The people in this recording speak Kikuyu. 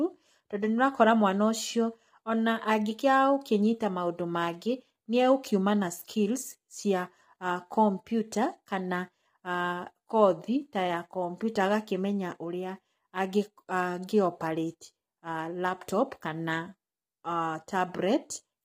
tondũ nĩũrakora mwana ũcio ona angĩaga gũkĩnyita maũndũ mangĩ nĩegũkiuma na skills cia kompiuta kana kothi ta ya kompiuta agakĩmenya ũrĩa angĩ- operate laptop kana tablet